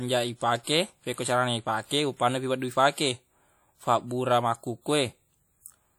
ifake fekkoi carana ifake uppanna wedding ifake fabbura makkukue